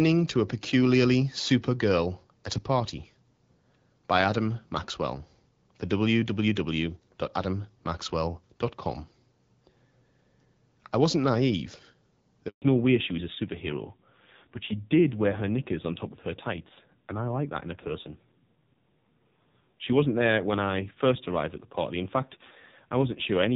to a Peculiarly Super Girl at a Party by Adam Maxwell for www.adammaxwell.com. I wasn't naive. There no way she was a superhero, but she did wear her knickers on top of her tights, and I like that in a person. She wasn't there when I first arrived at the party. In fact, I wasn't sure